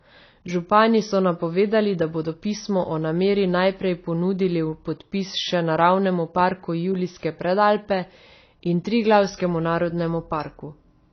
Župani so napovedali, da bodo pismo o nameri najprej ponudili v podpis še Naravnemu parku Julijske Predalpe in Triglavskemu narodnemu parku.